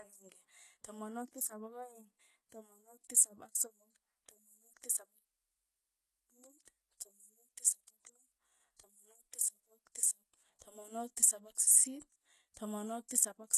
tamanwogik tisap ak akeng'e, tamanwogik tisap ak aeng', tamanwogik tisap ak somok. tamanwogik tisap ak ang'wan, tamanwogik tisap ak muut, tamanwogik tisap ak loo, tamanwogik tisap ak tisap, tamanwogik tisap ak sisiit, tamanwogik tisap ak